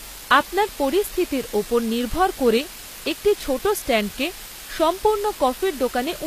আপনার পরিস্থিতির ওপর নির্ভর করে একটি ছোট স্ট্যান্ডকে সম্পূর্ণ কফির দোকানে